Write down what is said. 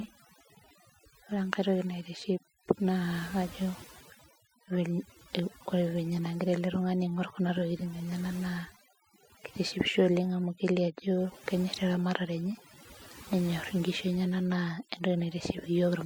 enkae toki naitiship na ore enagira eletungani aingur kuna kishu na kitishipisho amu kenyor eramatare enye na entoki naitiship yiol